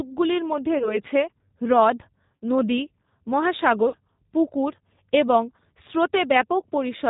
রূপগুলির মধ্যে রয়েছে হ্রদ, নদী, মহাসাগর, পুকুর এবং স্রোতে ব্যাপক পরিসরে